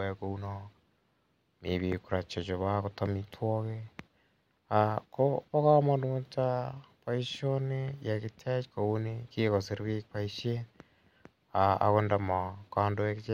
kou no, mi pik kora che chope agot amitwogik ako pa kamanut poishoni ye kitech kouni, kikosirwech poishet ago nda ma kandoik